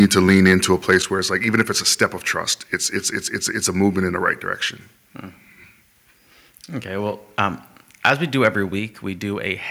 to lean into a place where it's like even if it's a step of trust, it's it's it's it's it's a movement in the right direction. Hmm. Okay, well, um, as we do every week, we do a